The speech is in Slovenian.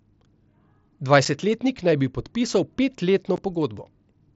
Dvajsetletnik naj bi podpisal petletno pogodbo.